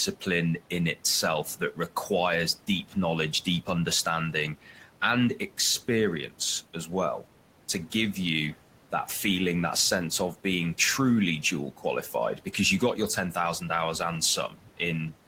discipline in itself that requires deep knowledge, deep understanding, and experience as well to give you that feeling, that sense of being truly dual qualified because you got your 10,000 hours and some in,